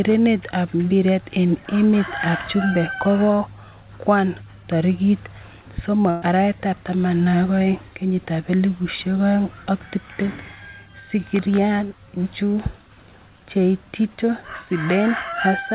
urerenet ab mbiret eng emet ab chumbek koang'wan tarikit 03.12.2020: Skriniar, Schuurs, Pochettino, Zidane, Hazard,